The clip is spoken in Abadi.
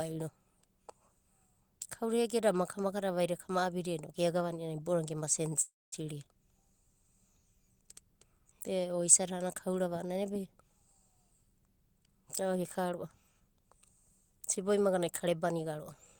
vairo kau egeda makamaka da vaida kama abidia inoku iagavana boudadai gema sensirida. Ve'o isada ana kaurava gavage ka roava sibo imagada ka rebaniga roava.